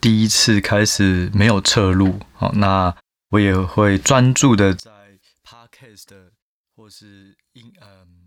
第一次开始没有侧录，好，那我也会专注的在 podcast 的或是音呃